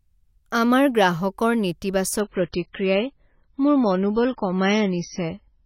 আমাৰ গ্ৰাহকৰ নেতিবাচক প্ৰতিক্ৰিয়াই মোৰ মনোবল কমাই আনিছে।